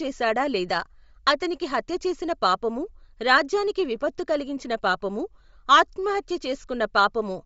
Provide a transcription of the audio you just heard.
చేశాడా లేదా, అతనికి హత్య చేసిన పాపము, రాజ్యానికి విపత్తు కలిగించిన పాపము, ఆత్మహత్య చేసుకున్న పాపము